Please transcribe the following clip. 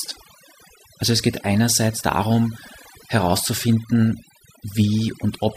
Also es geht einerseits darum, herauszufinden, wie und ob